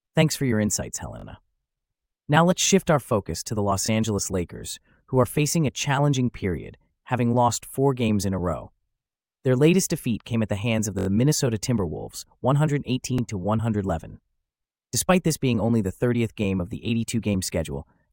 Thanks for your insights, Helena. Now let's shift our focus to the Los Angeles Lakers, who are facing a challenging period, having lost four games in a row. Their latest defeat came at the hands of the Minnesota Timberwolves, 118 to 111. Despite this being only the 30th game of the 82 game schedule,